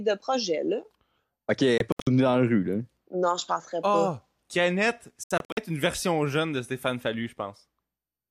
de projets, là. OK, elle n'est pas tournée dans la rue, là. Non, je penserais pas. Oh, Kenneth, ça pourrait être une version jeune de Stéphane Fallu, je pense.